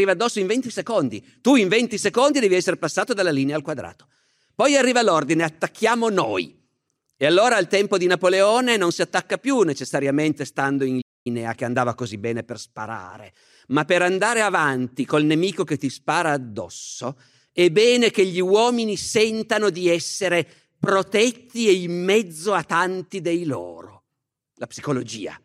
arriva addosso in 20 secondi. Tu in 20 secondi devi essere passato dalla linea al quadrato. Poi arriva l'ordine, attacchiamo noi. E allora al tempo di Napoleone non si attacca più necessariamente stando in linea che andava così bene per sparare, ma per andare avanti col nemico che ti spara addosso, è bene che gli uomini sentano di essere protetti e in mezzo a tanti dei loro. La psicologia,